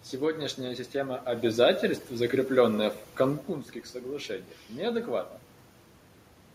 Сегодняшняя система обязательств, закрепленная в Канкунских соглашениях, неадекватна.